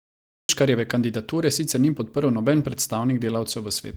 Remškarjeve kandidature sicer ni podprl noben predstavnik delavcev v svetu